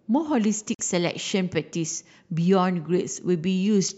more holistic selection practice beyond grades will be used